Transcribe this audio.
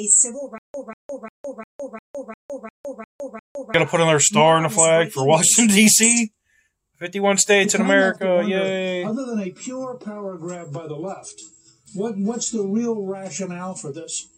a civil rights got to put another star in the flag for Washington, D.C. 51 states in America. Yay. Other than a pure power grab by the left, what, what's the real rationale for this?